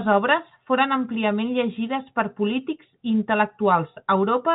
obres foren àmpliament llegides per polítics i intel·lectuals a Europa